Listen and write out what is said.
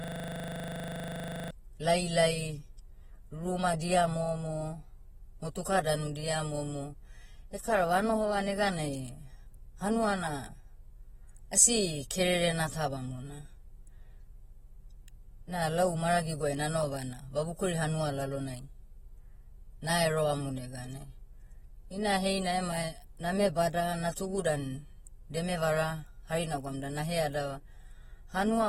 gadara lailai, ruma dia momo, motuka danu dia momo. Ekarava anohova neganai, hanua na, asi kererena ta bamona. Na lau maragiguai nanohova na vabukori hanua lalonai, naeroamu neganai. Ina heina emae, name bada natugu dan, deme vara, hari nagwaum da naheadava, hanua